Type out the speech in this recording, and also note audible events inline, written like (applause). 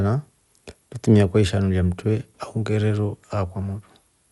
(hesitation) nge tumia kwa ishanua mtwe au ngerero ha kwamotru.